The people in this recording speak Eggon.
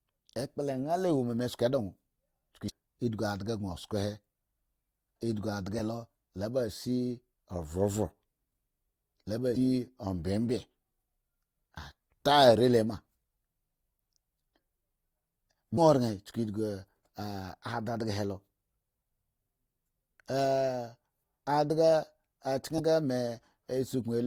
akpla an la wo ma me sko da woa chuku idugu adga gon sko he idugu adga he lo shi ovruvru luba shi embyebye ata are loma. me oran chuku adada he lo adga a chen nga me lo sikun